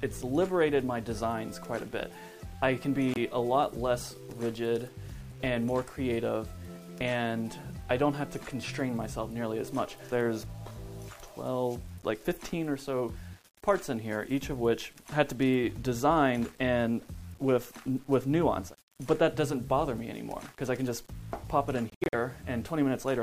it's liberated my designs quite a bit. I can be a lot less rigid and more creative and I don't have to constrain myself nearly as much. There's 12, like 15 or so parts in here, each of which had to be designed and with, with nuance. But that doesn't bother me anymore because I can just pop it in here and 20 minutes later